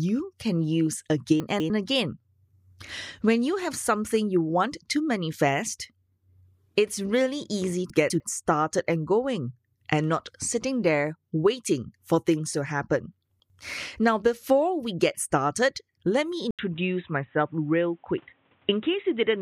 you can use again and again. When you have something you want to manifest, it's really easy to get started and going and not sitting there waiting for things to happen. Now, before we get started, let me introduce myself real quick. In case you didn't